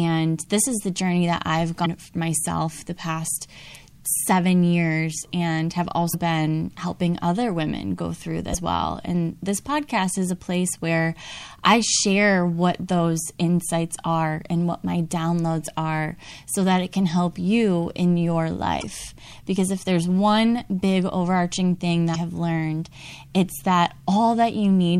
And this is the journey that I've myself the past seven years and have also been helping other women go through this as well. And this podcast is a place where I share what those insights are and what my downloads are so that it can help you in your life. Because if there's one big overarching thing that have learned, it's that all that you need